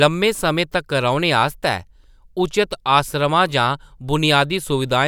लम्मे समें तक्कर रौह्‌‌‌ने आस्तै उचत आसरमा जां बुनियादी सुविधाएं